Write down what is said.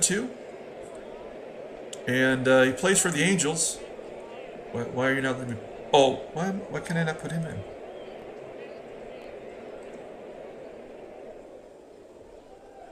2. And uh, he plays for the Angels. Why, why are you not letting me? Oh, why, why can I not put him in?